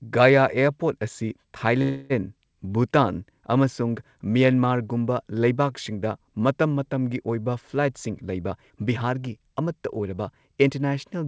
Gaya airport ꯑꯁꯤ Thailand, Bhutan, ꯑꯃꯁꯨꯡ ꯃ꯭ꯌꯥꯟꯃꯥꯔꯒꯨꯝꯕ ꯂꯩꯕꯥꯛꯁꯤꯡꯗ ꯃꯇꯝ ꯃꯇꯝꯒꯤ ꯑꯣꯏꯕ ꯐ꯭ꯂꯥꯏꯠꯁꯤꯡ ꯂꯩꯕ ꯕꯤꯍꯥꯔꯒꯤ ꯑꯃꯠꯇ ꯑꯣꯢꯔꯕ ꯢꯟꯇꯔꯅꯦꯁꯅꯦꯜꯒꯤ